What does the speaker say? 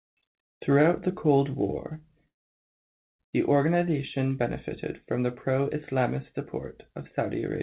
Throughout the Cold War, the organization benefited from the pro-Islamist support of Saudi